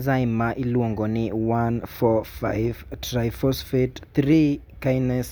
enzyme ma iluongo ni 1,4,5 triphoshate 3 kinase